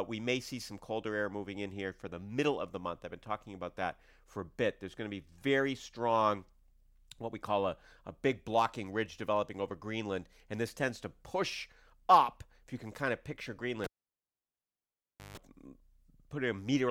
we may see some colder air moving in here for the middle of the month. I've been talking about that for a bit. There's going to be very strong what we call a, a big blocking ridge developing over Greenland, and this tends to push up. If you can kind of picture Greenland, putting a